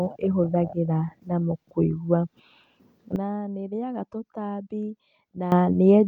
ĩhũthagĩra namo kũigua, na niĩrĩaga tũtambi na